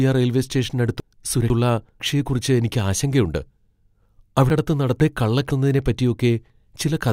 railway സ്റ്റേഷനടുത്തുള്ള സുരക്ഷയെക്കുറിച്ച് എനിക്ക് ആശങ്കയുണ്ട്, അവിടെ കള്ളക്കടത്ത് നടത്തുന്നതിനെപ്പറ്റിയൊക്കെ ചില